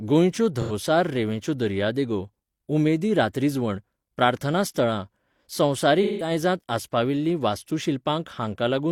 गोंयच्यो धवसार रेंवेंच्यो दर्यादेगो, उमेदी रातरिजवण, प्रार्थनास्थळां, संवसारीक दायजांत आस्पाविल्लीं वास्तुशिल्पांक हांकां लागून